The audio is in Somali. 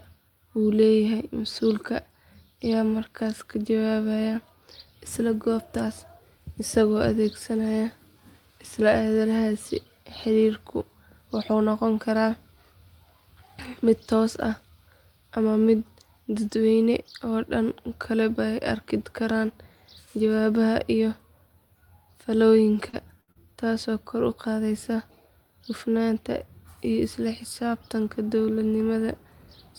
uu leeyahay masuulka ayaa markaas ka jawaabaya isla goobtaas isagoo adeegsanaya isla aaladahaas xiriirku wuxuu noqon karaa mid toos ah ama mid dadweyne oo dadka kaleba ay arki karaan jawaabaha iyo faallooyinka taasoo kor u qaadaysa hufnaanta iyo isla xisaabtanka dowladnimada